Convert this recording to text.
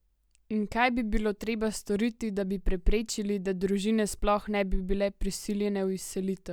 In kaj bi bilo treba storiti, da bi preprečili, da družine sploh ne bi bile prisiljene v izselitev?